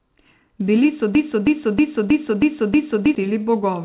Bili so častili bogove.